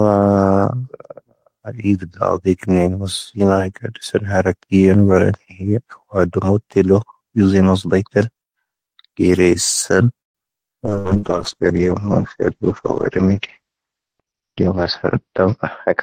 ⴰⴷⵉⴷ ⴰⵍ ⴷⵉⴽ ⵏⴰⵉⵏ ⵡⴰⵙ ⵉⵏⴰⴳⴰⴷⵓⵙⵓⵔ ⵀⴰⵔⴰⴽⵉⵔⵉⵏ ⵡⴰ ⴰⴷⵉ ⵀⵉp ⵡⴰ ⴷⵓⵎⵓⵜⵉⵍⵓⴽ ⵢⵓⵣⵉⵏ ⵓⵙ ⴷⴻⵢⵜⴻⵔ. ⴳⵉⵔⴻ ⵉⵙⵙⴻⵍ. ⵏⴰⵏ ⵜoⴰ ⵙⴽⵉⵔ ⵉⵢⴰ ⵎoⵏⴳⴻⵔ ⴷⵓⴼⴰ ⵡⴰ ⴷⵉⵎⵉ ⴽⵢⴻ. ⵏⴳⴻ ⵡⴰⵙ ⵀⴰⵔⴰⴽ ⴷⴻⵍ